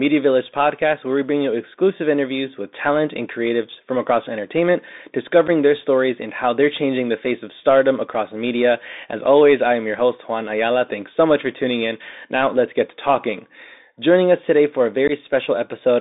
Media Village podcast where we bring you exclusive interviews with talent and creatives from across entertainment, discovering their stories and how they're changing the face of stardom across media. As always, I am your host, Juan Ayala. Thanks so much for tuning in. Now, let's get to talking. Joining us today for a very special episode